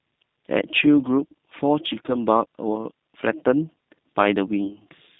at Chew Group four chicken barb were flattened by the winds